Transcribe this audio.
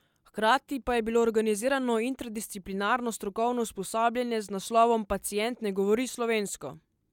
Hkrati pa je bilo organizirano interdisciplinarno strokovno usposabljanje z naslovom Pacient ne govori slovensko!